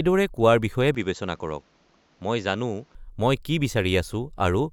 এইদৰে কোৱাৰ বিষয়ে বিবেচনা কৰক, "মই জানো মই কি বিচাৰি আছোঁ আৰু